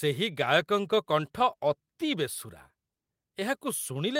ସେହି ଗାୟକଙ୍କ କଣ୍ଠ ଅତି ବେସୁରା। ଏହାକୁ ଶୁଣିଲେ